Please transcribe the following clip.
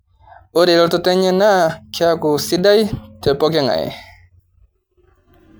ore elototo enye naa kiaku sidai tepookin ng'ae